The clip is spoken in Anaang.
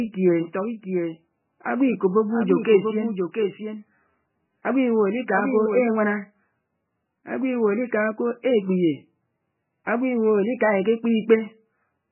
ùtók itièghè, ágwò ikòpò ágwò uyò kè èssièn. ágwò ibòhò li ka kò kè énwáná ágwò ibòhò di kaa kò kè ékpiyé, ágwò i bóhó é li ka èkè kpé ikpè